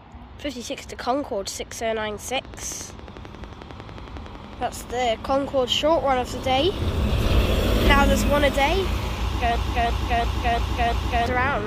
56 to Concord 6096. That's the Concord short run of the day. Now there's one a day going around.